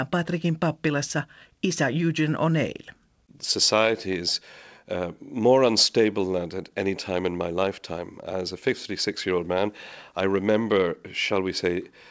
Patrikin pappilassa isä Eugene O'Neill. Society is uh, more unstable than at any time in my lifetime. As a 56 year old man, I remember, shall we say,